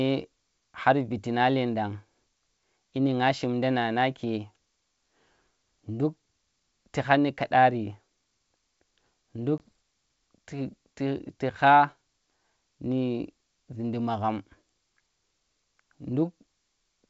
kume har viti nang lendang, yinike nga shimdanan nake, nduk tu gha nu kadari, nduk tu tu tu haa ndi zundi magham nduk